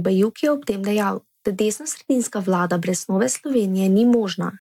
Bajuk je ob tem dejal, da desnosredinska vlada brez Nove Slovenije ni možna.